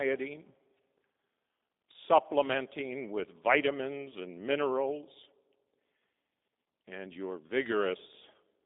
dieting, supplementing with vitamins and minerals, and your vigorous